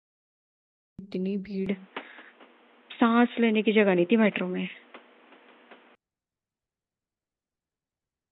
इतनी भीड़ सांस लेने की जगह नहीं थी मेट्रो में